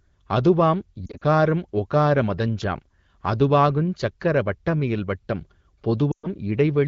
அதுவாம் எகாரம் ஒகார மதஞ்சாம் அதுவாகுஞ் சக்கர வட்டமேல் வட்டம் பொதுவாம் இடைவெளி